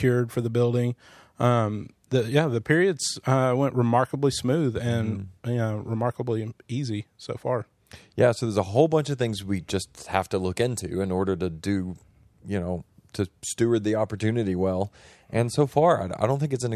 secured for the building. Um, the, yeah, the periods uh, went remarkably smooth and mm. you know, remarkably easy so far. Yeah, so there's a whole bunch of things we just have to look into in order to do, you know, to steward the opportunity well. And so far, I don't think it's an